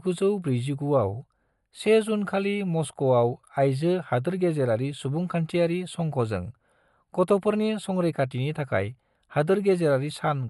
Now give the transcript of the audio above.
1949 आव, 1 जून खालि मस्क'आव आइजो हादोरगेजेरारि सुबुंखान्थियारि संघजों गथ'फोरनि संरैखाथिनि थाखाय हादोरगेजेरारि सान